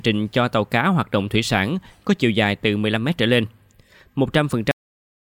trình cho tàu cá hoạt động thủy sản có chiều dài từ 15 m trở lên. 100%